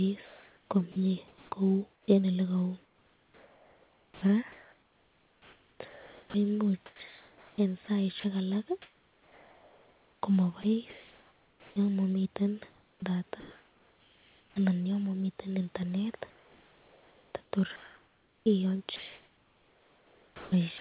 komye ,eng elekau ,koraa koimuch eng saisyek alak komabois yon mamiten